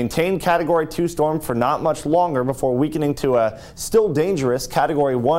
maintain Category 2 storm for not much longer before weakening to a still dangerous Category 1